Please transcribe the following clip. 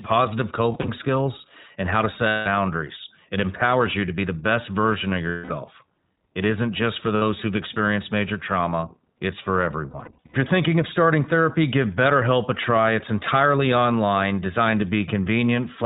positive coping skills and how to set boundaries. It empowers you to be the best version of yourself. It isn't just for those who've experienced major trauma, it's for everyone. If you're thinking of starting therapy, give BetterHelp a try. It's entirely online, designed to be convenient,